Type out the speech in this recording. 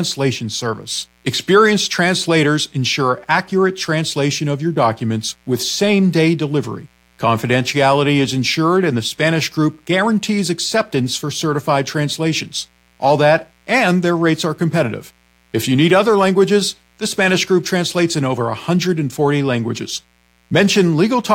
translation service. Experienced translators ensure accurate translation of your documents with same day delivery. Confidentiality is ensured, and the Spanish group guarantees acceptance for certified translations. All that, and their rates are competitive. If you need other languages, the Spanish group translates in over 140 languages. Mention Legal